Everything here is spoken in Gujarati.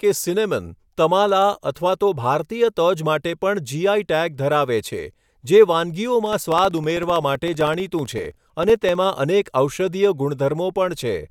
કે સિનેમન તમાલા અથવા તો ભારતીય તજ માટે પણ જીઆઈ ટેગ ધરાવે છે, જે વાનગીઓમાં સ્વાદ ઉમેરવા માટે જાણીતું છે અને તેમાં અનેક ઔષધીય ગુણધર્મો પણ છે.